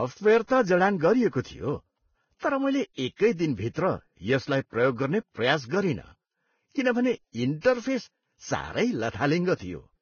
Software त जडान गरिएको थियो तर मैले एकै दिनभित्र यसलाई प्रयोग गर्ने प्रयास गरिनँ किनभने इन्टरफेस सारै लथालिङ्ग थियो।